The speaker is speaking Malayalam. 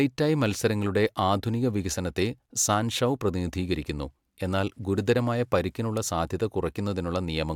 ലെയ് ടായ് മത്സരങ്ങളുടെ ആധുനിക വികസനത്തെ സാൻ ഷൗ പ്രതിനിധീകരിക്കുന്നു, എന്നാൽ ഗുരുതരമായ പരിക്കിനുള്ള സാധ്യത കുറയ്ക്കുന്നതിനുള്ള നിയമങ്ങൾ